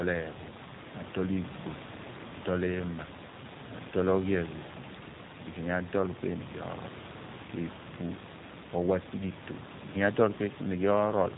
r'dol oghiarisigh adigeny adol ku inighe orol epu owa sighiton adigeny adol ku uimighe orol